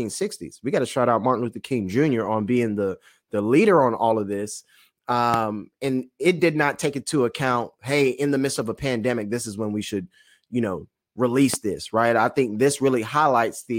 1960s. We got to shout out Martin Luther King Jr. on being the the leader on all of this. Um, and it did not take into account, hey, in the midst of a pandemic, this is when we should, you know, release this, right? I think this really highlights